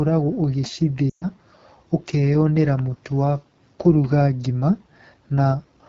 ũgĩcithĩya, ũkeyonera mũtu wa kũruga ngima, na